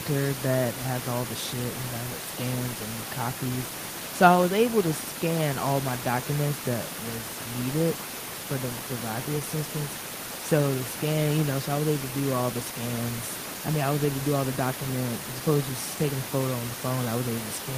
printer that has all the shit, you know, that scans and copies. So I was able to scan all my documents that was needed for them to provide the assistance. So the scan, you know, so I was able to do all the scans. I mean, I was able to do all the documents. I suppose just taking a photo on the phone, I was able to scan